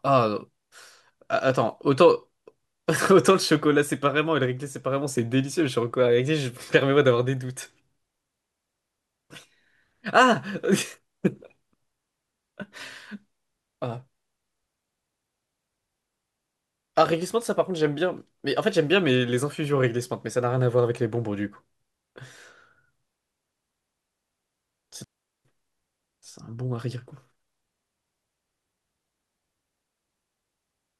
ah, non. Ah, attends, autant, autant le chocolat séparément et le réglé séparément, c'est délicieux. Le chocolat réglé, je permets-moi d'avoir des doutes. Ah! Ah, ah réglissement de ça par contre j'aime bien. Mais en fait j'aime bien mais les infusions réglissement, mais ça n'a rien à voir avec les bonbons du coup. C'est C'est un bon arrière